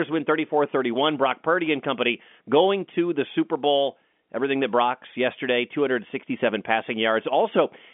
win 34 31. Brock Purdy and company going to the Super Bowl. Everything that Brock's yesterday, 267 passing yards. Also